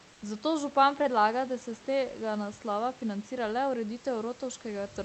Zato župan predlaga, da se s tega naslova financira le ureditev Rotovškega